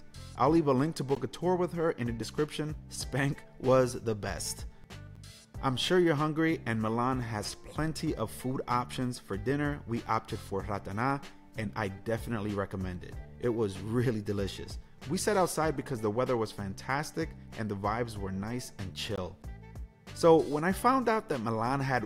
I'll leave a link to book a tour with her in the description. Spank was the best. I'm sure you're hungry and Milan has plenty of food options for dinner. We opted for ratana and I definitely recommend it. It was really delicious. We sat outside because the weather was fantastic and the vibes were nice and chill. So when I found out that Milan had